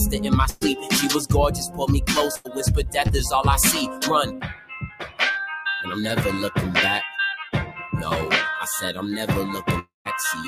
in my sleep. She was gorgeous, pulled me closer, whisper death is all I see. Run. And I'm never looking back. No, I said I'm never looking back. See,